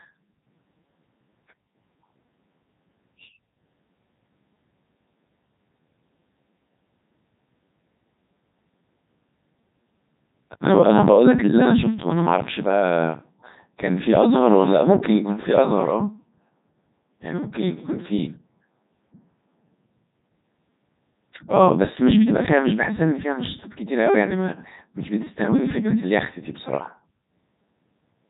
انا بق- انا بقول لك اللي انا شفته انا ما اعرفش بقى كان في اصغر ولا لا ممكن يكون في اصغر اه يعني ممكن يكون في اه بس مش بتبقى فيها مش بحسها ان فيها نشاطات كتير قوي يعني ما مش بتستهويني فكرة اليخت دي بصراحة